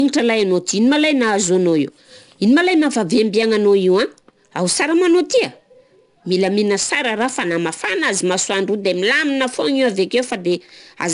vingimbingitra lahy anao ty, ino lahy nahazo anao io? Ino ma lahy mahaviambiagna anao io? An, ao sara ma anao ty a? Milamina sara raho fa na mafana aza i masoandro de milamina foana io avekeo fa de aza